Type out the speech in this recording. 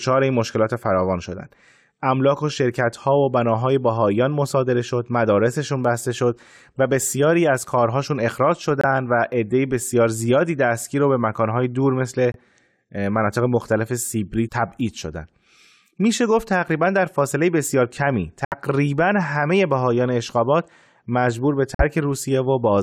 دچار این مشکلات فراوان شدند املاک و شرکت ها و بناهای بهاییان مصادره شد مدارسشون بسته شد و بسیاری از کارهاشون اخراج شدند و عده بسیار زیادی دستگیر رو به مکانهای دور مثل مناطق مختلف سیبری تبعید شدند. میشه گفت تقریبا در فاصله بسیار کمی تقریبا همه بهایان اشقابات مجبور به ترک روسیه و